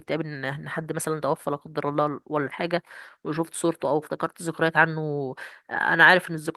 اكتئاب ان إن حد مثلا توفى لا قدر الله ولا حاجه وشفت صورته او افتكرت ذكريات عنه انا عارف ان الذكريات